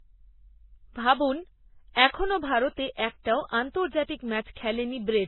ভাবুন, এখনও ভারতে একটাও আন্তর্জাতিক ম্যাচ খেলেনি ব্রেট